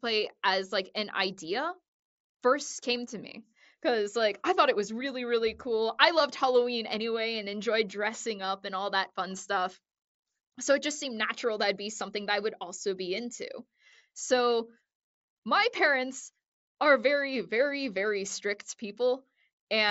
as like an idea first came to me because like I thought it was really really cool. I loved Halloween anyway and enjoyed dressing up and all that fun stuff. So it just seemed natural that'd be something that I would also be into. So my parents are very very very strict people and